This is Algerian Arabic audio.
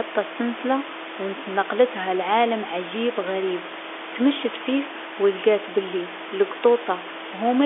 القطة السنسلة و نـ نقلتها لعالم عجيب غريب. تمشت فيه و لقات بلي القطوطا هوما